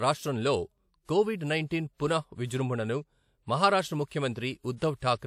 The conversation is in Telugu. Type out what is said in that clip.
రాష్ట్రంలో కోవిడ్ నైంటీన్ పునఃవిజృంభణను మహారాష్ట్ర ముఖ్యమంత్రి ఉద్ధవ్ ఠాక్రే